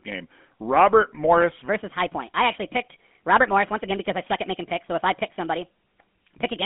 game. Robert Morris versus High Point. I actually picked Robert Morris once again because I suck at making picks. So if I pick somebody, pick